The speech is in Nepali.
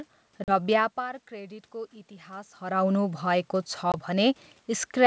र व्यापार क्रेडिटको इतिहास हराउनु भएको छ भने